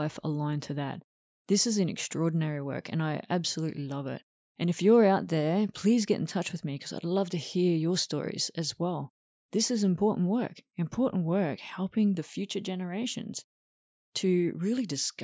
aligned to that. This is an extraordinary work and I absolutely love it. And if you're out there, please get in touch with me because I'd love to hear your stories as well. This is important work, important work helping the future generations to really discover